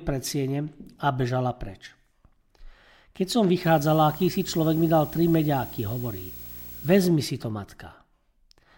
predsiene a bežala preč. Keď som vychádzala, akýsi človek mi dal tri meďáky, hovorí. Vezmi si to, matka.